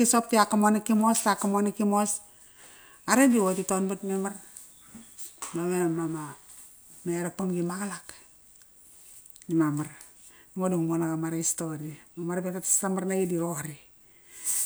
soqop tak kamonaki mos tak kamonaki mos. Are di qoi ti tonbat memar. merak pamgi maqalak. Mamar. Ngo di ngu monak ama rice toqori. Ma ravek tatas damar naqi di roqori.